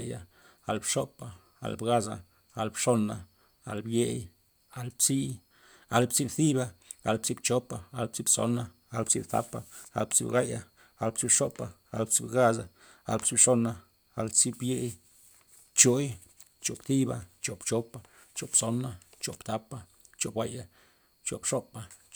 buaya gal xopa gal bugaza gal xona gal biey gal tzii gal tzii thiba gal tzii chopa gal tzii tsona gal tzii thapa gal tzii buaya gal tzii xopa gal tzii gaza gal tzii xona gal tzii biey chooi choop bziba choop chopa choop tsona choop thapa choop buaya choop xopa